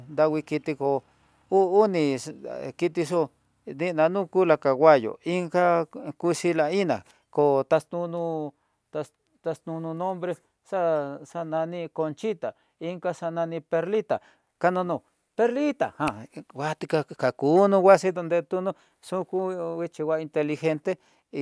ndangui kiti kó uu oni kiti xó denano ku lacanguayó, inka kuxhii la iná ko taxtono taxno nombre xa xa nani conchita inka xa nani perlita, kanano perlita jan nguate kakuno nguase donde tuno xuku nguexhi va'a inteligente